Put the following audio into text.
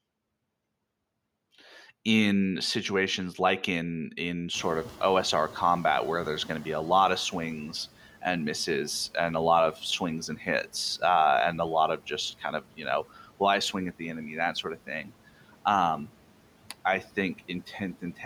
in situations like in in sort of OSR combat where there's going to be a lot of swings and misses and a lot of swings and hits uh, and a lot of just kind of you know well I swing at the enemy that sort of thing. Um, I think intent and